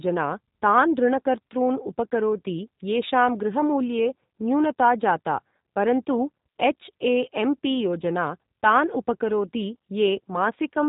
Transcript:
योजना तान् ऋणकर्तॄन् उपकरोति येषां गृहमूल्ये न्यूनता जाता, परन्तु एच्.ए.एम्.पि योजना तान् उपकरोति ये मासिकं